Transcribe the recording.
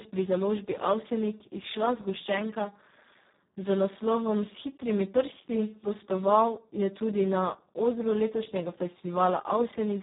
pri založbi Avsenik izšla zgoščenka z naslovom S hitrimi prsti, gostoval je tudi na odru letošnjega festivala Avsenik